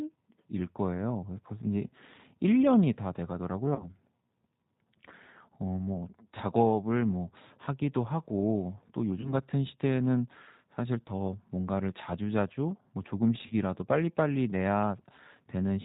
1일일 거예요. 그래서 벌써 이제 1년이 다 돼가더라고요. 어, 뭐, 작업을 뭐, 하기도 하고, 또 요즘 같은 시대에는 사실 더 뭔가를 자주자주 뭐 조금씩이라도 빨리빨리 내야 되는